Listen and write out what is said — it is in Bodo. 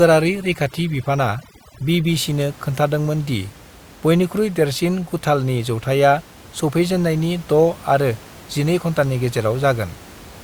नोगोरारि रैखाथि बिफाना बि.बि.चि.नो खोन्थादोंमोन दि बयनिख्रुइ देरसिन गुथालनि जौथाइआ सौफैजेननायनि द' आरो जिनै घन्टानि गेजेराव जागोन।